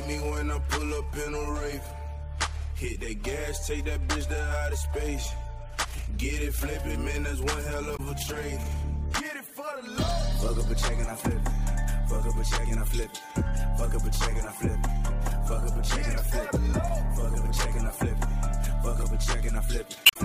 me when I pull up in a Wraith. Hit that gas, take that bitch to outer space. Get it, flip it, man, that's one hell of a trade. Get it for the love. Fuck up a check and I flip it. Fuck up a check and I flip it. Fuck up a check and I flip it.